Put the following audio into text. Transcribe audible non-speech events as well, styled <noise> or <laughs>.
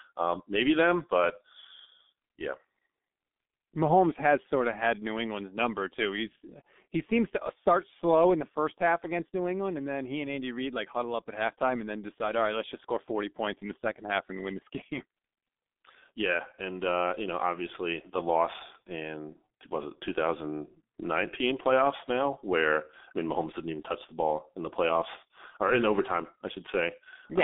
Um, maybe them, but yeah. Mahomes has sort of had New England's number too. He's he seems to uh, start slow in the first half against New England, and then he and Andy Reid like huddle up at halftime, and then decide, all right, let's just score forty points in the second half and win this <laughs> game. Yeah, and uh, you know, obviously the loss in was it 2019 playoffs now, where I mean Mahomes didn't even touch the ball in the playoffs or in overtime, I should say. Yeah,